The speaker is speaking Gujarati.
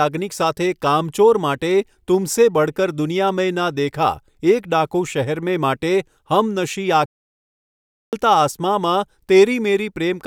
યાજ્ઞિક સાથે 'કામચોર' માટે 'તુમ્હસે બઢકર દુનિયા મેં ના દેખા', 'એક ડાકૂ શહર મેં' માટે 'હમનશી 'પિઘલતા આસમાં'માં 'તેરી મેરી પ્રેમ